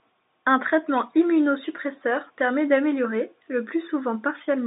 Un traitement immunosuppresseur permet d'améliorer, le plus souvent partiellement,